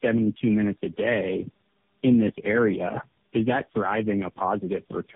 72 minutes a day in this area, is that driving a positive return